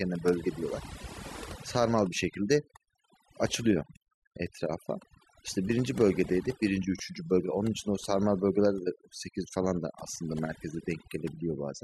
yerine bölge diyorlar. Sarmal bir şekilde açılıyor etrafa. İşte birinci bölgedeydi. Birinci, üçüncü bölge. Onun için o sarmal bölgelerde de o sekiz falan da aslında merkeze denk gelebiliyor bazen.